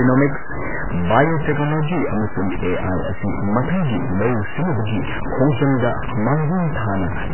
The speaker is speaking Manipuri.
ꯖꯤꯅꯣꯃꯤꯛꯁ, ꯕꯥꯏꯑꯣꯇꯦꯛꯅꯣꯂꯣꯖꯤ ꯑꯃꯁꯨꯡ ꯑꯦ.ꯑꯥꯏ ꯑꯁꯤ ꯃꯊꯪꯒꯤ ꯂꯧꯎ ꯁꯤꯡꯎꯕꯒꯤ ꯈꯣꯡꯖꯪꯗ ꯃꯥꯡꯖꯤꯟ ꯊꯥꯅ